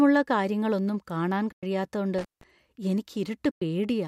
കാര്യങ്ങളൊന്നും കാണാൻ കഴിയാത്തോണ്ട് എനിക്ക് ഇരുട്ടു പേടിയാ .